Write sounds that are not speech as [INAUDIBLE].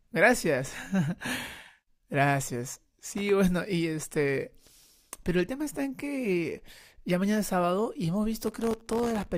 Gracias. [LAUGHS] Gracias. Sí, bueno, y este, pero el tema está en que ya mañana es sábado y hemos visto, creo, todas las